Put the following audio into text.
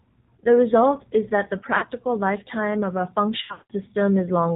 The result is that the practical lifetime of a functional system is